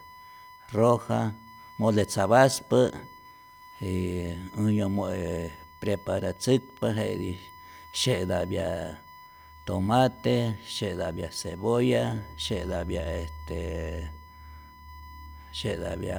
roja mole tzapaspä yy äj yomo' preparatzäkpa, jetij sye'tapya tomate, sye'tapya cebolla, sye'tapya este sye'tapya